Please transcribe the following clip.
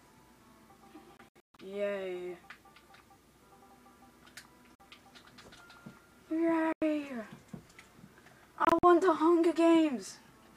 Yay. Yay! I won the Hunger Games!